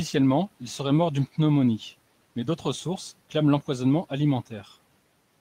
Officiellement il serait mort d'une pneumonie, mais d'autres sources clament l'empoisonnement alimentaire.